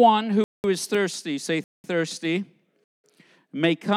who is thirsty, say thirsty, may